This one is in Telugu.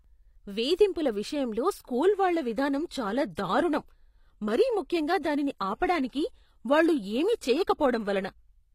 వేధింపుల విషయంలో స్కూల్ వాళ్ళ విధానం చాలా దారుణం, మరీ ముఖ్యంగా దానిని ఆపడానికి వాళ్ళు ఏమీ చేయకపోవడం వలన.